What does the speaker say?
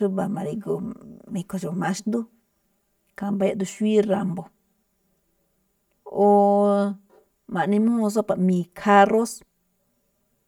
xúba̱ ma̱ri̱gu, me̱kho̱ xa̱bo̱ ga̱jma̱á xndú, i̱ꞌkha̱a̱ máꞌ mbá yaꞌduun xúwí ra̱mbo̱, o ma̱ꞌne mújúun sópa̱ mi̱khaa arrós,